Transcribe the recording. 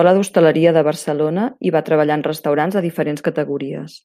d'Hostaleria de Barcelona i va treballar en restaurants de diferents categories.